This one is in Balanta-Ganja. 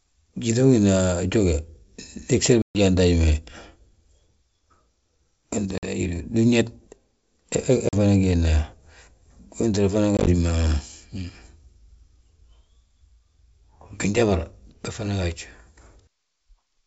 gyíŧi ma gina ajoge ndi gsel yaanta haj, hetele hidύ dύñet, he fana geedma, hetele fana gaaji ma, ginjabra bég fana gaaj